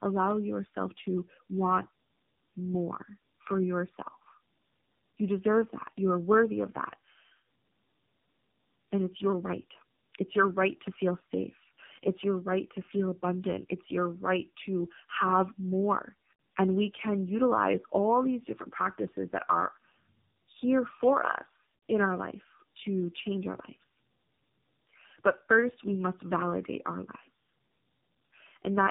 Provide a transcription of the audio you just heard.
Allow yourself to want more for yourself. You deserve that. You are worthy of that. And it's your right. It's your right to feel safe. It's your right to feel abundant. It's your right to have more. And we can utilize all these different practices that are here for us in our life to change our lives. But first, we must validate our lives. And that